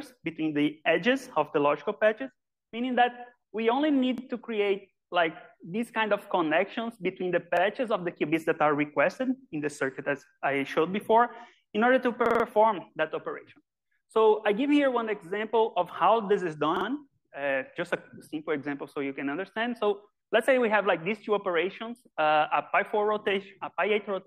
between the edges of the logical patches, meaning that we only need to create like these kind of connections between the patches of the qubits that are requested in the circuit as I showed before in order to perform that operation. So I give here one example of how this is done, uh, just a simple example so you can understand. So let's say we have like these two operations, uh, a pi four rotation, a pi eight